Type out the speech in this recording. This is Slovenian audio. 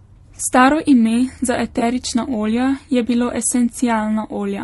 Staro ime za eterična olja je bilo esencialna olja.